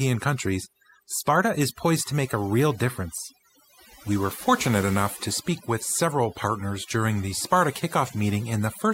countries, Sparta is poised to make a real difference. We were fortunate enough to speak with several partners during the Sparta kickoff meeting in the first